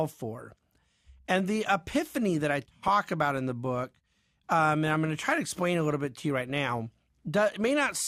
for. And the epiphany that I talk about in the book um, and I'm going to try to explain a little bit to you right now. It may not